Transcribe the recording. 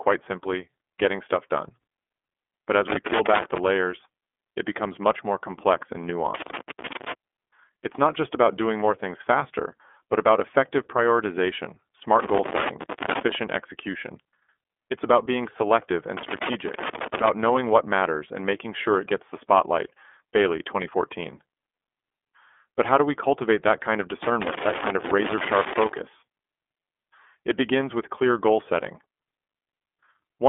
quite simply, getting stuff done. But as we peel back the layers, it becomes much more complex and nuanced. It's not just about doing more things faster, but about effective prioritization, smart goal setting, and efficient execution. It's about being selective and strategic, about knowing what matters and making sure it gets the spotlight. Bailey 2014. But how do we cultivate that kind of discernment, that kind of razor sharp focus? It begins with clear goal setting. One